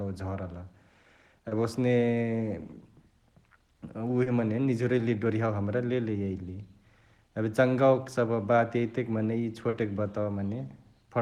हलौ झरल । एबे ओसने उहे मने निझुरैली डोरिहावा लेले यैली । एबे चङ्गावाक सभ बात एइतेक मने इ छोटेक बाटवा मने फट